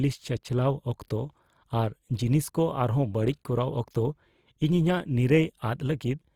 ᱞᱟᱹᱞᱤᱥ ᱪᱟᱪᱟᱞᱟᱣ ᱚᱠᱛᱚ ᱟᱨ ᱡᱤᱱᱤᱥ ᱠᱚ ᱟᱨᱦᱚᱸ ᱵᱟᱹᱲᱤᱡ ᱠᱚᱨᱟᱣ ᱚᱠᱛᱚ ᱤᱧ ᱤᱧᱟᱹᱜ ᱱᱤᱨᱟᱹᱭ ᱟᱫ ᱞᱟᱜᱤᱫ